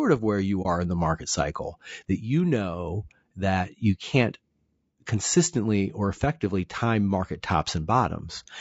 of where you are in the market cycle, that you know that you can't consistently or effectively time market tops and bottoms.